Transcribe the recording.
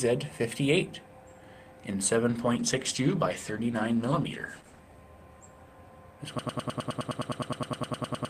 58 in 7.62 by 39 millimeter? This one